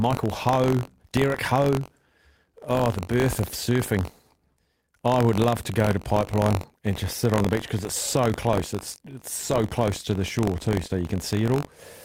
Michael Ho, Derek Ho. Oh, the birth of surfing. I would love to go to Pipeline and just sit on the beach because it's so close. It's it's so close to the shore too, so you can see it all.